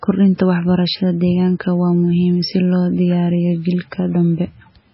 Kordhinta waxbarashada deegaanka waa muhiim si loo diyaariyo jiilka dambe.